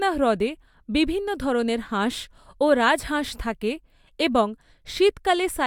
হ্রদে বিভিন্ন ধরনের হাঁস ও রাজহাঁস থাকে এবং শীতকালে